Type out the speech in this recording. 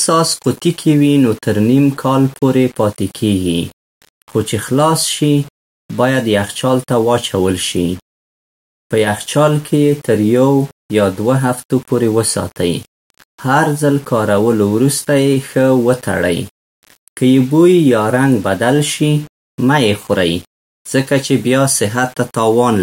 ساس قطي کې وي، نو تر نیم کال پورې پاتې کېږي. خو چې خلاص شي، باید یخچال ته واچول شي. په یخچال کې یې تر یو یا دوه هفتو پورې وساتئ. هر ځل کارولو وروسته یې ښه وتړئ. که يې بوی یا رنګ بدل شي، مه یې خورئ ځکه چې بيا صحت ته تاوان